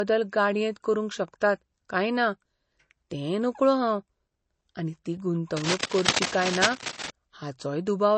बदल गाडयेंत करूंक शकतात काय ना तें नकळों हांव आनी ती गुंतवणूक करची काय ना हाचोय दुबाव